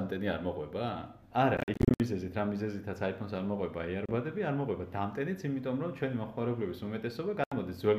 დამტენი არ მოყვება? არა, იგივე მიზეზით, რა მიზეზითაც iPhone-ს არ მოყვება AirPods-ები, არ მოყვება დამტენიც, იმიტომ რომ ჩვენი მოხმარებლების უმეტესობა გადმოდის ძველი